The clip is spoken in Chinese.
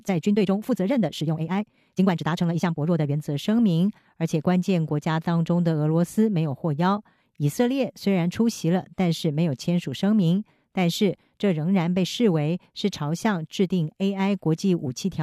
在军队中负责任的使用 AI。尽管只达成了一项薄弱的原则声明，而且关键国家当中的俄罗斯没有获邀，以色列虽然出席了，但是没有签署声明。但是，这仍然被视为是朝向制定 AI 国际武器条